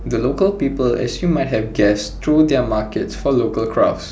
the local people as you might have guessed throw their markets for local crafts